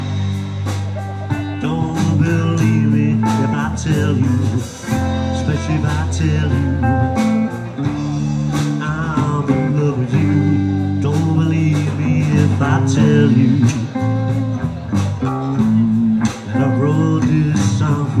Don't believe me if I tell you, especially if I tell you. I'm in love with you. Don't believe me if I tell you that I wrote this song